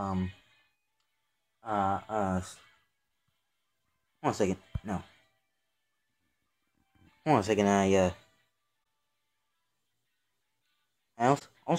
Um. Uh. Uh. One second. No. One second. I uh. I also